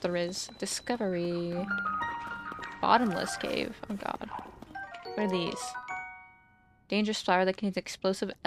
there is. Discovery. Bottomless cave. Oh god. What are these? Dangerous flower that contains explosive